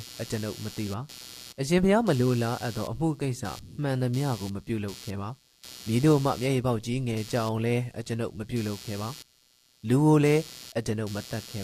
အကျွန်ုပ်မသိပါ။အရှင်ဖျားမလိုလားအပ်သောအမှုကိစ္စမှန်သည်မြကိုမပြုတ်လောက်ခဲ့ပါ။မိတို့မှမျက်ရည်ပေါက်ကြီးငယ်ကြအောင်လဲအကျွန်ုပ်မပြုတ်လောက်ခဲ့ပါ။လူကိုလည်းအကျွန်ုပ်မတတ်ခဲ့